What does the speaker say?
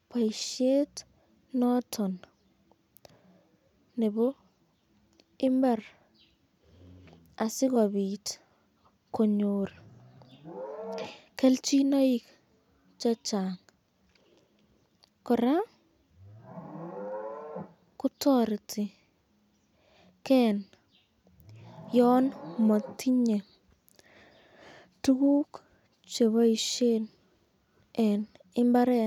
boishet noton nebo imbar asikobit konyor kelchinoik chengang, koraa ko toretiken yon matinye tukuk cheboisyen eng imbarenik.